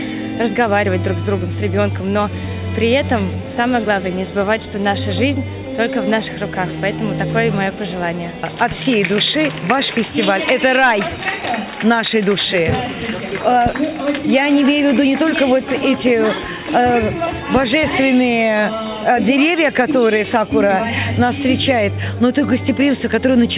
разговаривать друг с другом, с ребенком, но при этом самое главное не забывать, что наша жизнь только в наших руках. Поэтому такое мое пожелание. От всей души ваш фестиваль – это рай нашей души. Э, я не имею в виду не только вот эти э, божественные Э, деревья, которые Сакура нас встречает, но то гостеприимство, которое